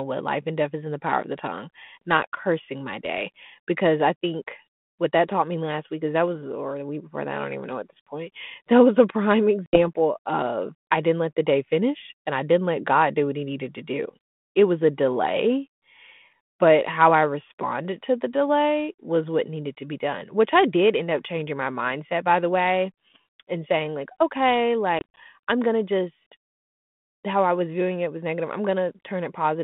with life and death is in the power of the tongue, not cursing my day. Because I think what that taught me last week is that was or the week before that i don't even know at this point that was a prime example of i didn't let the day finish and i didn't let god do what he needed to do it was a delay but how i responded to the delay was what needed to be done which i did end up changing my mindset by the way and saying like okay like i'm gonna just how i was viewing it was negative i'm gonna turn it positive